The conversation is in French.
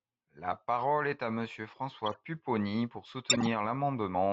La parole est à Monsieur François Pupponi, pour soutenir l’amendement